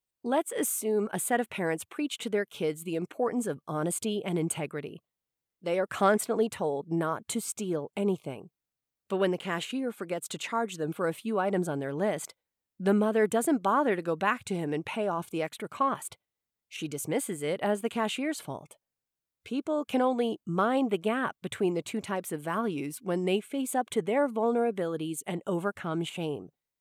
Let's assume a set of parents preach to their kids the importance of honesty and integrity. They are constantly told not to steal anything. But when the cashier forgets to charge them for a few items on their list, the mother doesn't bother to go back to him and pay off the extra cost. She dismisses it as the cashier's fault. People can only mind the gap between the two types of values when they face up to their vulnerabilities and overcome shame